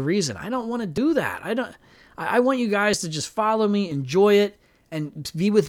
reason. I don't want to do that. I don't. I, I want you guys to just follow me, enjoy it, and be with